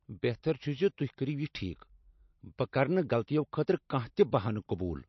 بہتر چھ ز تُہۍ کٔرِو یہ ٹھیک۔ بہٕ کرٕ نہٕ غلطیو خٲطرٕ کانٛہہ تِہ بہانہٕ قبول۔